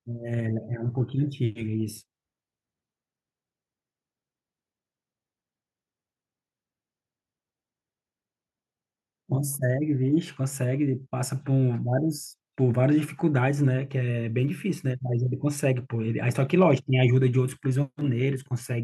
é um pouquinho antigo isso. Consegue, vixe, consegue, ele passa por vários, por várias dificuldades, né? Que é bem difícil, né? Mas ele consegue, pô. Ele, aí só que, lógico, tem a ajuda de outros prisioneiros, consegue,